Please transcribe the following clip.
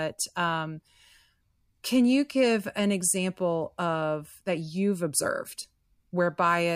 But um, can you give an example of that you've observed where bias